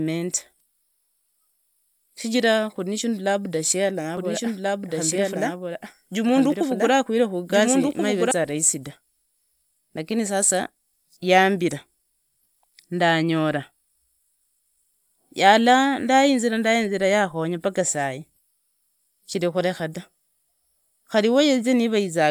mentor. Shijira kuri ni shindu labda shayala navora areka mbire fulani juu mundu kukuvugura akushire kugasi me veza rahisi da. Lakini sasa yambira ndanyora, yala ndayinzira ndayinzira yakonya mpaka saa hii, shiri koreka da. Kari wazia niva nize